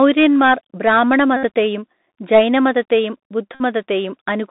മൗര്യന്മാർ ബ്രാഹ്മണമതത്തെയും ജൈനമതത്തെയും ബുദ്ധമതത്തെയും